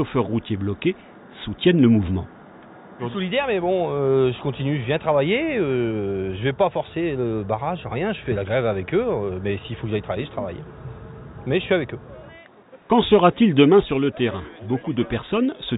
chauffeurs routiers bloqués soutiennent le mouvement suis solidaire, mais bon, euh, je continue, je viens travailler, je euh, je vais pas forcer le barrage, rien, je fais la grève avec eux, euh, mais s'il faut que j'aille travailler, je travaille. Mais je suis avec eux. Qu'en sera-t-il demain sur le terrain Beaucoup de personnes se